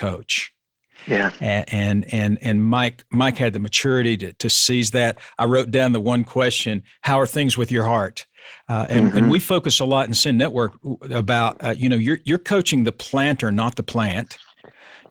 coach. Yeah. And, and and Mike Mike had the maturity to, to seize that. I wrote down the one question: How are things with your heart? Uh, and, mm-hmm. and, we focus a lot in Send Network about, uh, you know, you're, you're coaching the planter, not the plant.